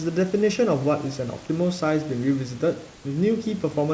the definition of what is an optimal size been revisited with new key performance